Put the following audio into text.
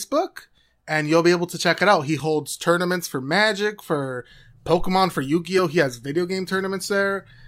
Facebook, and you'll be able to check it out. He holds tournaments for Magic, for Pokemon, for Yu Gi Oh. He has video game tournaments there.